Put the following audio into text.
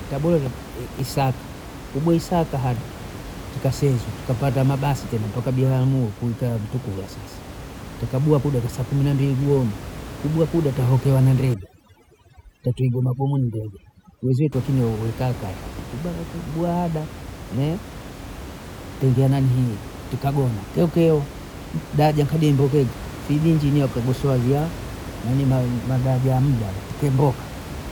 tabora isaka, kubwe isaka hada tikasezwa tukapanda mabasi tena mpaka biharamlo kuita mtukula sasa, tukabwia kuda ka saa kumi na mbili jioni kubwe kubwa taokea na ndege, tatuigamabomu i ndege wezwetu akini waikakaa, kubaya kubwiahada ne kuingia nanihii tikagoma kkiokio daaja kadimbukega fildi injinia kagosowa hazia madaaja ya muda kendoka,